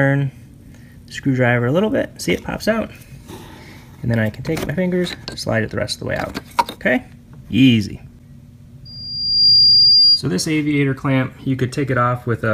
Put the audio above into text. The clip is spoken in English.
turn screwdriver a little bit, see it pops out, and then I can take my fingers, slide it the rest of the way out, okay? Easy. So this aviator clamp, you could take it off with